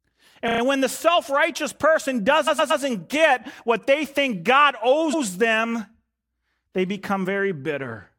And when the self righteous person doesn't get what they think God owes them, they become very bitter